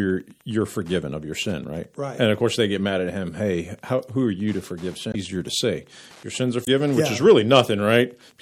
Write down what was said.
you're you're forgiven of your sin, right? Right. And of course they get mad at him. Hey, how, who are you to forgive sins? easier to say your sins are forgiven, which yeah. is really nothing, right?